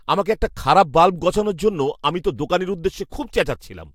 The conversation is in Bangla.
আমাকে একটা খারাপ বাল্ব গছানোর জন্য আমি তো দোকানীর উদ্দেশ্যে খুব চেঁচাচ্ছিলাম।